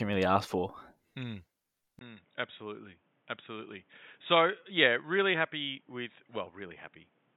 can really ask for. Mm. Mm. Absolutely, absolutely. So yeah, really happy with well, really happy,